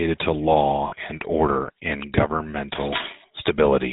to law and order and governmental stability.